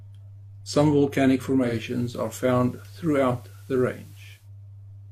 Some volcanic formations are found throughout the range.